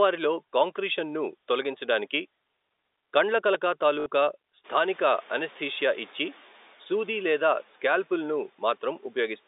పెద్దవారిలో కాంక్రీషన్ను తొలగించడానికి కండ్లకలక తాలూకా స్థానిక అనస్థీషియా ఇచ్చి, సూది లేదా స్కాల్పెల్ను మాత్రం ఉపయోగిస్తారు.